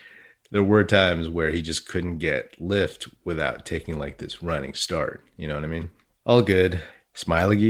there were times where he just couldn't get lift without taking like this running start. You know what I mean? All good. Smiley